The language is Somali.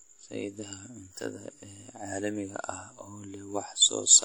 sahayda cuntada ee caalamiga ah oo leh wax soo